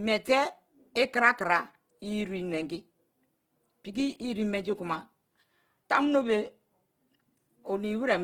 miete̱ ikraka ire inengi, piki ire̱ mengi kuma tamu̱no be̱ onimi we̱re̱